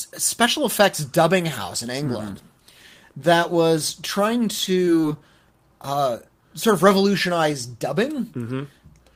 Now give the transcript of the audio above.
special effects dubbing house in England mm-hmm. that was trying to uh, sort of revolutionize dubbing. Mm-hmm.